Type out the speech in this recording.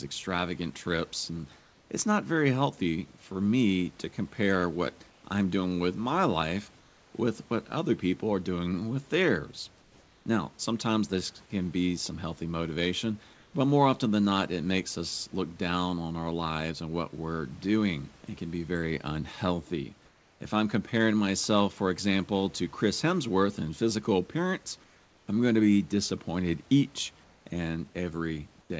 extravagant trips. And it's not very healthy for me to compare what I'm doing with my life with what other people are doing with theirs. Now, sometimes this can be some healthy motivation, but more often than not, it makes us look down on our lives and what we're doing and can be very unhealthy. If I'm comparing myself, for example, to Chris Hemsworth in physical appearance, I'm going to be disappointed each and every day.